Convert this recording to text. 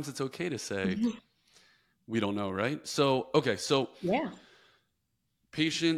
it's okay to say. we don't know, right? So, okay, so yeah, patient